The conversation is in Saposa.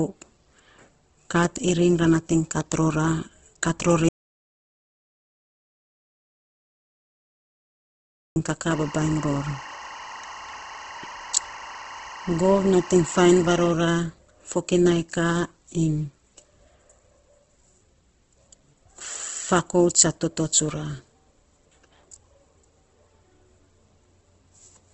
kat iring ra natig kat ror kaka babainy ror gov nating fainy varo ra fo kinai ka iny fakouts a toto tsura